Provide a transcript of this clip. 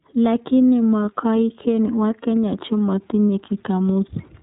Lakini magoiker wakenya chemotinye king'amuzi